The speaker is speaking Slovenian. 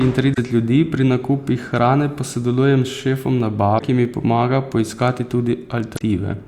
štiriintrideset ljudi, pri nakupih hrane pa sodelujem s šefom nabave, ki mi pomaga poiskati tudi alternative.